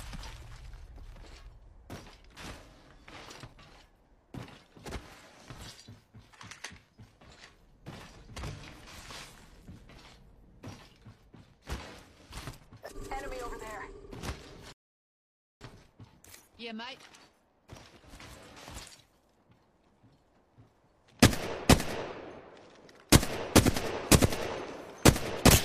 Yeah, mate.